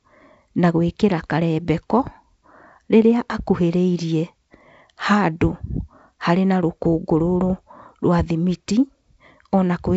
na gwĩkĩra karembeko, rĩrĩa akuhĩrĩirie handũ harĩ na rũkũngũ rũrũ rwa thimiti, ona